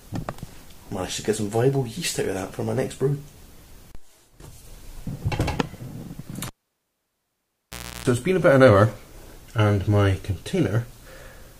managed to get some viable yeast out of that for my next brew. so it's been about an hour and my container